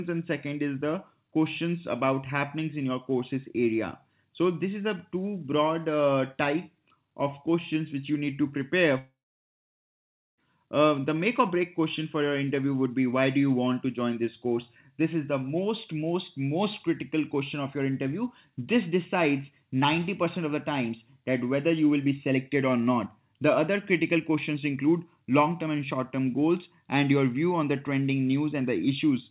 and second is the questions about happenings in your courses area. So this is a two broad uh, type of questions which you need to prepare Uh, the make or break question for your interview would be why do you want to join this course? This is the most, most, most critical question of your interview. This decides 90% of the times that whether you will be selected or not. The other critical questions include long term and short term goals, and your view on the trending news and the issues